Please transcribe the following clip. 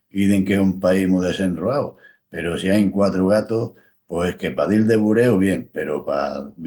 izin qu'es un país mu desenroau peru si ain quatru gatus pos es que pa dil de bureu bien peru pa